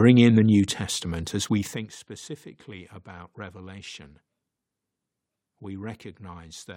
bring in the New Testament, as we think specifically about Revelation, we recognize